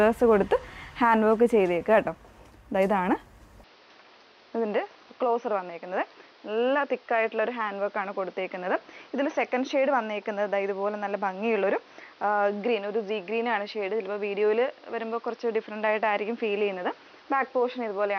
mirrors കൊടുത്ത് hand work ചെയ്തേക്കുക കേട്ടോ ഇതാണ് ഇതിൻ്റെ ക്ലോസർ വന്നേക്കുന്നത് നല്ല തിക്കായിട്ടുള്ളൊരു ഹാൻഡ് വർക്കാണ് കൊടുത്തേക്കുന്നത് ഇതിൽ സെക്കൻഡ് ഷെയ്ഡ് വന്നേക്കുന്നത് ഇതുപോലെ നല്ല ഭംഗിയുള്ളൊരു ഗ്രീൻ ഒരു ജി ഗ്രീനാണ് ഷെയ്ഡ് ചിലപ്പോൾ വീഡിയോയിൽ വരുമ്പോൾ കുറച്ച് ഡിഫറെൻ്റ് ആയിട്ടായിരിക്കും ഫീൽ ചെയ്യുന്നത് ബാക്ക് പോർഷൻ ഇതുപോലെയാണ്